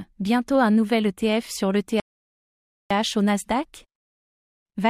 bientôt un nouvel ETF sur l'ETH au Nasdaq